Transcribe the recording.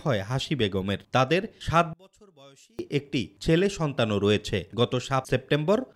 হয় হাসি বেগমের তাদের সাত বছর বয়সী একটি ছেলে সন্তানও রয়েছে গত সাত সেপ্টেম্বর